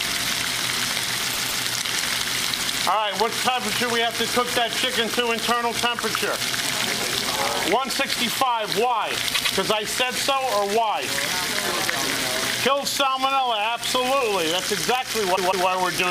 All right, what temperature we have to cook that chicken to internal temperature? 165, why? Because I said so or why? Kills salmonella, absolutely. That's exactly why we're doing